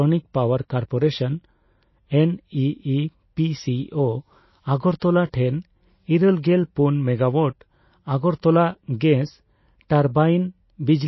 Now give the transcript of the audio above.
power corporation NEEPCO Agartala ᱴᱷᱮᱱ ᱤᱨᱟᱹᱞᱜᱮᱞ ᱯᱩᱱ ᱢᱮᱜᱟᱳᱣᱟᱴ ᱟᱜᱚᱨᱛᱚᱞᱟ ᱜᱮᱥ ᱴᱟᱨᱵᱟᱭᱤᱱ ᱵᱤᱡᱞᱤ